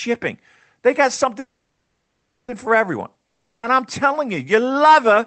shipping. They got something for everyone. And I'm telling you, your lover